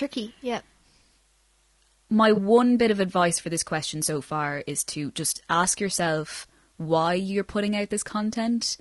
tricky. Yeah. My one bit of advice for this question so far is to just ask yourself why you're putting out this content.